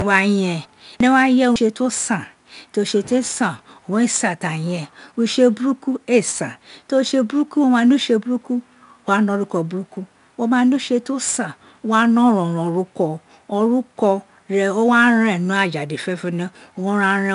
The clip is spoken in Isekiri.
wa yen ene wa yan utse to san utse to san owun re san ta yen, utse biniku ee san to tse burukun wo ma ne utse burukun, wo wu ne oniko burukun, wo ma nutse to san wo wa ne oronron oruko oronron oruko owa ren ni aja dede fenefene uranran